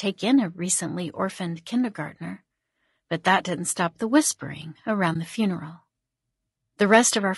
take in a recently orphaned kindergartner. But that didn't stop the whispering around the funeral. The rest of our